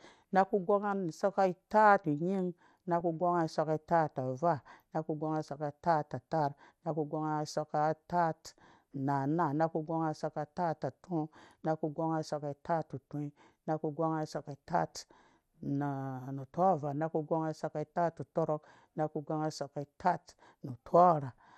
naku gonga nu soka itaar nying naku gonga nu soka itaar ta avaa naku gonga nu soka itaar ta taar naku gonga nu soka itaar, anaa naku gonga nu soka itaar atɔɔ naku gonga nu soka itaar tɔnyin naku gonga nu soka itaar na nu tɔvaa naku gonga nu soka itaar tɔrɔk naku gonga nu soka itaar nu tɔrha